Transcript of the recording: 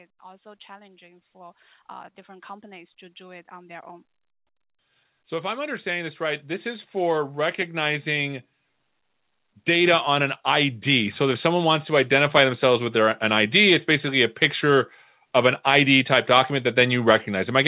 it also challenging for uh, different companies to do it on their own. So, if I'm understanding this right, this is for recognizing data on an ID. So, if someone wants to identify themselves with their an ID, it's basically a picture of an ID type document that then you recognize. Am I